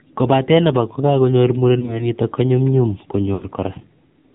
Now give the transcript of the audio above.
Kobate nepo kagonyor muren mionitok konyum nyum konyor kora.